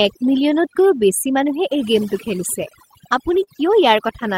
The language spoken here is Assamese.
এক মিলিয়নতকৈও বেছি মানুহে এই গে'মটো খেলিছে। আপুনি কিয় ইয়াৰ কথা